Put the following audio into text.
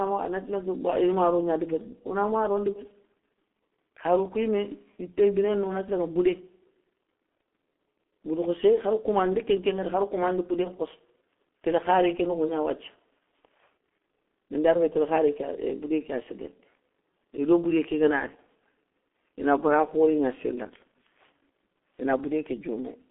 makha. anati na diouba ini maro gna débérini, oan maro ndébéri, kharou kou yimé yitéy biréy no ona ta danŋa boudé, boudekhossoyé kharo kouma ndi kénké nŋwori kharo koumandi boudé nkhosso, itélé kharé nokho gna wathia inda dagata itélé kharé kéya boudé kéya séguéndi. ido boudé ké ganari, ina bara khoré gna sélana, ina boudé ké diourmi.